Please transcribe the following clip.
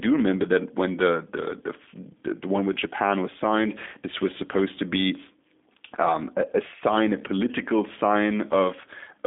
do remember that when the the, the the, the one with Japan was signed, this was supposed to be um, a, a sign, a political sign of